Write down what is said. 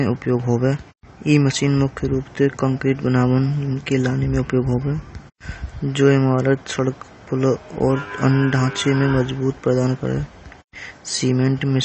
उपयोग हो गाए। ई मशीन मुख्य रूप से कांक्रीट बनावन के लाने में उपयोग होगा। और अंदाचि में मजबुत प्रदान करन